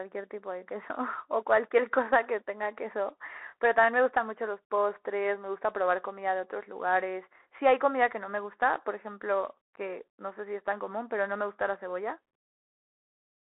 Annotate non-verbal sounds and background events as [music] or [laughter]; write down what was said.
cualquier tipo de queso [laughs] o cualquier cosa que tenga queso. Pero también me gustan mucho los postres, me gusta probar comida de otros lugares. Si hay comida que no me gusta, por ejemplo, que no sé si es tan común, pero no me gusta la cebolla.